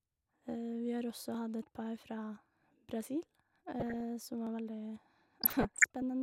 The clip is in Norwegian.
Vi har også hatt et par fra Brasil, som var veldig spennende.